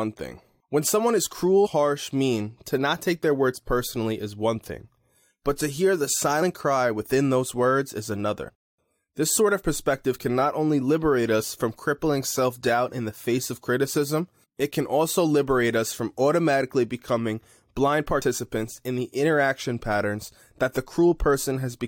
thing. When someone is cruel, harsh, mean, to not take their words personally is one thing, but to hear the silent cry within those words is another. This sort of perspective can not only liberate us from crippling self doubt in the face of criticism, it can also liberate us from automatically becoming blind participants in the interaction patterns that the cruel person has